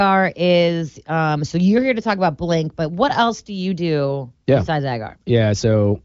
Agar is um so you're here to talk about Blink, but what else do you do yeah. besides Agar? Yeah, so